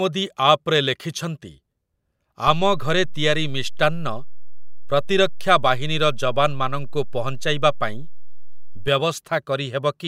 ଆପ୍‌ରେ ଲେଖିଛନ୍ତି, "ଆମ ଘରେ ତିଆରି ମିଷ୍ଟାନ୍ନ, ପ୍ରତିରକ୍ଷା ବାହିନୀର ଯବାନମାନଙ୍କୁ ପହଞ୍ଚାଇବା ପାଇଁ ବ୍ୟବସ୍ଥା କରିହେବ କି"?